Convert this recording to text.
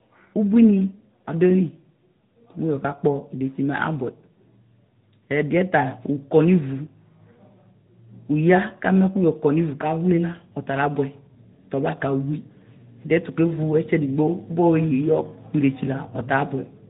ʋbuini ɔdʋ ayili mʋyɔ kakpo idetsi mɛ aabʋɛ ɛdiɛta ʋkɔnʋ ivʋ uya kamɛ kʋ ʋkɔ nivʋ kawlila atala abʋɛ ta ɔbaka ubʋi ɛdiɛ tukevʋ etsedigbo bayi yɔkpidetsi la ɔtabʋɛ